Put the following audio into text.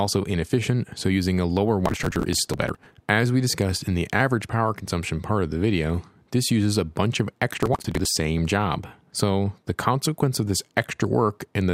also inefficient, so using a lower wattage charger is still better. As we discussed in the average power consumption part of the video, this uses a bunch of extra watts to do the same job. So the consequence of this extra work in the